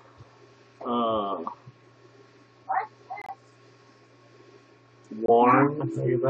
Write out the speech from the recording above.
warn, like that.